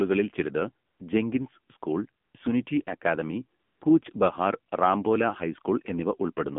സ്കൂളുകളിൽ ചിലത് Jenkins school, Suniti academy, Cooch Behar Rambhola high school എന്നിവ ഉൾപ്പെടുന്നു.